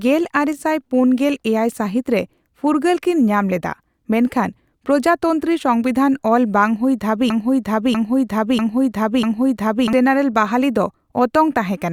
ᱜᱮᱞᱟᱨᱮᱥᱟᱭ ᱯᱩᱱᱜᱮᱞ ᱮᱭᱟᱭ ᱥᱟᱹᱦᱤᱛ ᱨᱮ ᱯᱷᱩᱨᱜᱟᱹᱞ ᱠᱤᱱ ᱧᱟᱢ ᱞᱮᱫᱟ, ᱢᱮᱱᱠᱷᱟᱱ ᱯᱨᱚᱡᱟᱛᱚᱱᱛᱨᱤ ᱥᱚᱝᱵᱤᱫᱷᱟᱱ ᱚᱞ ᱵᱟᱝ ᱦᱩᱭ ᱫᱷᱟᱹᱵᱤᱡ ᱜᱚᱵᱷᱚᱨᱱᱚᱨᱼᱡᱮᱱᱟᱨᱮᱞ ᱵᱟᱦᱟᱞᱤ ᱫᱚ ᱚᱛᱚᱝ ᱛᱟᱦᱮᱸᱠᱟᱱᱟ